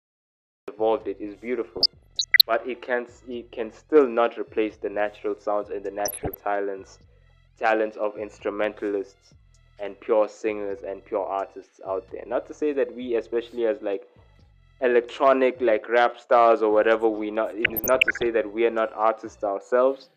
evolved it is beautiful. But it can, it can still not replace the natural sounds and the natural talents, talents of instrumentalists and pure singers and pure artists out there. Not to say that we, especially as like electronic, like rap stars or whatever, we not, it is not to say that we are not artists ourselves,